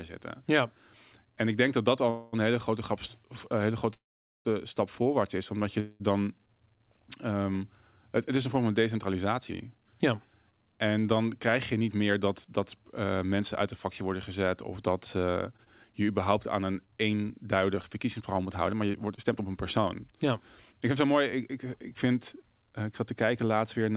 zitten. Ja. En ik denk dat dat al een hele grote, grap, hele grote stap voorwaarts is, omdat je dan. Ehm, het, is een vorm van decentralisatie. Ja. En dan krijg je niet meer dat, dat eh, mensen uit de fractie worden gezet of dat eh, je überhaupt aan een eenduidig verkiezingsprogramma moet houden, maar je wordt gestemd op een persoon. Ja. Ik heb zo mooi, ik, ik, ik vind, eh, ik zat te kijken laatst weer